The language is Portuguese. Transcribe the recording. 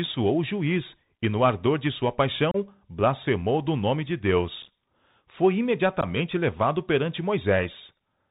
o juiz e, no ardor de sua paixão, blasfemou do nome de Deus. Foi imediatamente levado perante Moisés.